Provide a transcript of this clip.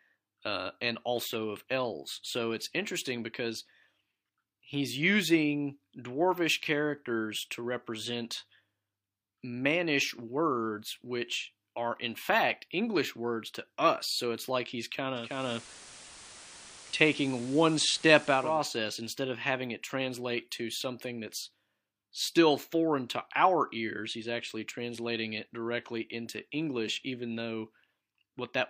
uh, and also of elves. So it's interesting because he's using dwarvish characters to represent mannish words, which are in fact English words to us. So it's like he's kind of taking one step out of the process instead of having it translate to something that's still foreign to our ears. He's actually translating it directly into English, even though what that